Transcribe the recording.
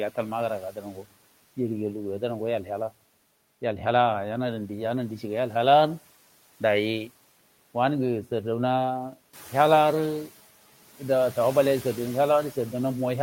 gal magira ga dan go yeriga ngo lugu yo hala, yal lo hala ah yan yen decinga yel halla dai wangi sardauna helarie tafabalewan co halarie, sardauna mo